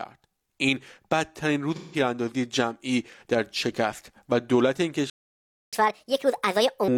کرد این بدترین روز تیراندازی جمعی در چک است و دولت این کشور یک روز عزای عمومی